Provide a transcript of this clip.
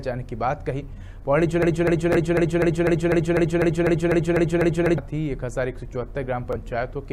जाने की बात कही पौड़ी जिले साथ ही एक ग्राम पंचायतों के